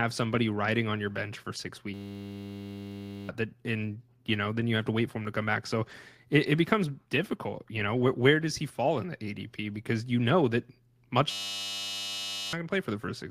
have somebody riding on your bench for six weeks. that in you know then you have to wait for him to come back. So it, it becomes difficult. You know where, where does he fall in the ADP because you know that much going to play for the first six